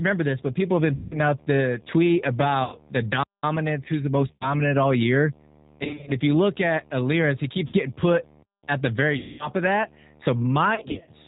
remember this, but people have been out the tweet about the dominance, who's the most dominant all year. And if you look at Elias, he keeps getting put at the very of that. So my guess